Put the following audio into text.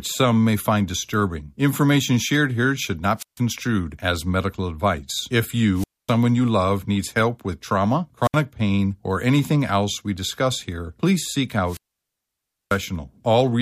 some may find disturbing. Information shared here should not construed as medical advice. If you someone you love needs help with trauma, chronic pain, or anything else we discuss here, please seek out professional. All